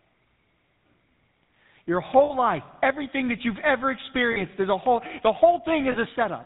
Your whole life, everything that you've ever experienced is a whole, the whole thing is a setup